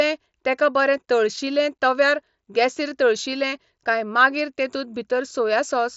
तेका बरें तळशिलें तव्यार गेसीर तळशिलें कांय मागीर तेतूंत भितर सोया साॅस